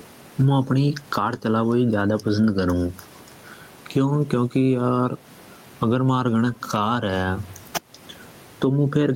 मुं कार चलाबो पसंद करूँगो। क्योंकि अगर मार गोने अपनी कार है तो फेर्